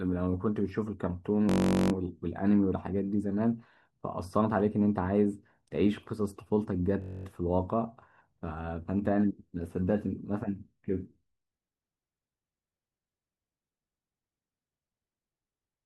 لما كنت بتشوف الكرتون وال- والانمي والحاجات دي زمان فاثرت عليك ان انت عايز تعيش قصص طفولتك جت في الواقع ف- فانت يعني ما صدقت إن- مثلا كده